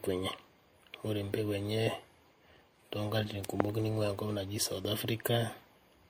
enye, ore embeku enye too nkatitin kumok neing'uaa nkop naji South africa